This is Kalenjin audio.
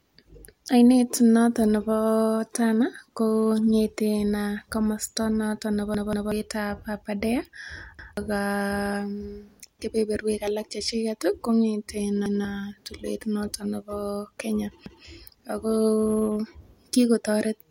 Oinet notok nepo Tana kong'eten komosta notok nepo tulwet ab Arbadare ak kepeperwek alak chechinde komiten tulwet notok nepo Kenya ako kigotoret